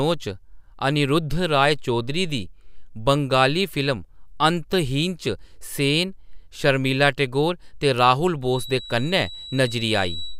च, अनिरुद्ध रॉय चौधरी दी बंगाली फिल्म अंतहीन च सेन शर्मिला टैगोर ते राहुल बोस दे कन्नै नजरी आईं।